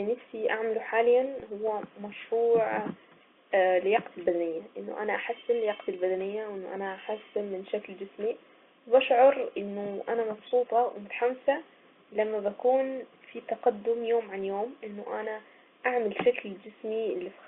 نفسي اعمله حاليا هو مشروع لياقتي البدنية انه انا احسن لياقتي البدنية وانه انا احسن من شكل جسمي، واشعر انه انا مبسوطة ومتحمسة لما بكون في تقدم يوم عن يوم انه انا اعمل شكلي لجسمي اللي في